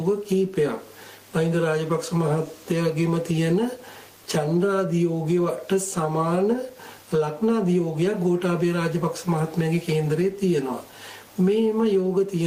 යෝග කීපයක්. මහින්ද රාජපක්ෂ මහත්තයාගේම තියෙන චන්ද්‍රාදියෝගයට සමාන ලක්නා දියෝගයක් ගෝඨාභය රාජපක්ෂ මහත්මයාගේ කේන්දරේ තියෙනවා. මේම යෝග